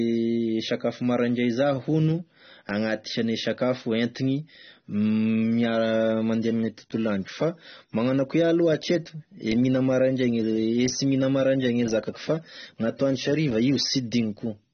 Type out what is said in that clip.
hoe sakafo maraindray za hono agnatisane sakafo hoentigny mia- mandeha ame tontolo andro fa magnano akoia aloa atreto e mihina maraindray e sy mihina maraindray e zakako fa gn'atoandro sy hariva io sy digniko